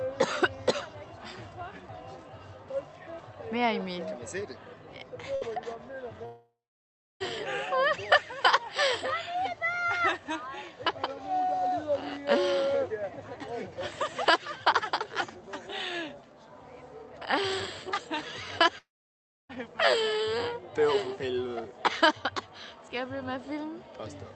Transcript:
Mere Emil. Kan man se det? Bøv for helvede. Skal jeg blive med at filme? Påstå.